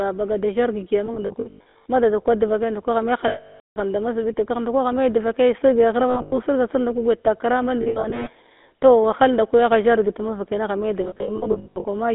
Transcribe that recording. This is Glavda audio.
ɓaga ada zhnag degyiya mung nda kwi ma da da kwa devakai nda ku ame ha ziraghen damasbiti kagh nda kwa agha me devakai sirgai ghravan ku sirga sirg nda ku guya tag karan band gi ma gud nda kwiməi